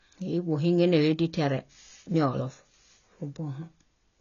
Íi kuhiŋe néledĩtiare niolof